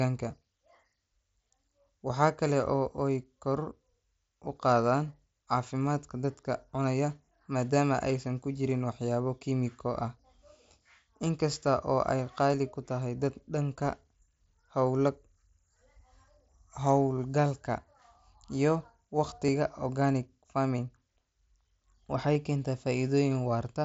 deegaanka. Waxa kale oo ay kor u qaaddaa caafimaadka dadka cunaya maadaama aysan ku jirin waxyaabo kiimiko ah. Inkasta oo ay qaali ku tahay da dhanka hawla hawlgalka iyo wakhtiga, organic farming waxay keentaa faa'iido waarta